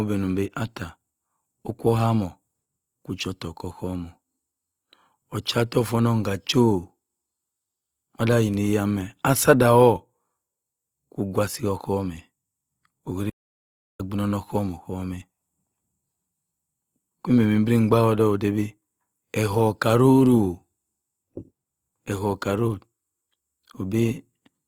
omo-binimbi atta. okwu-hamu. kwi-cha-ottok-se- osohm. ocha-ottok fuh onongh ke chi-oh ode ayine mi nyen asi adaghe. kwu-kwa-asi-osohm okwiri oyagbin-ohbkum-o-kum. kwu mbembe mbiri mbaak ku edbi. egub-ka-aro egub-ka-aro obi